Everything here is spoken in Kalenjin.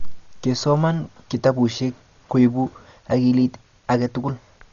kesoman kitabushe koibu akilit age tugul